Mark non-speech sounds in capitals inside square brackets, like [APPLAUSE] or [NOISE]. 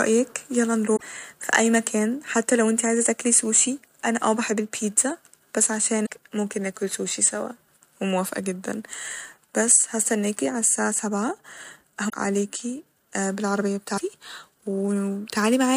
رأيك يلا نروح في اي مكان حتى لو انتي عايزه تاكلي سوشي ، انا اه بحب البيتزا بس عشانك ممكن اكل سوشي سوا وموافقة جدا ، بس هستناكي عالساعة سبعة عليكي [HESITATION] بالعربية بتاعتي و- و تعالي معايا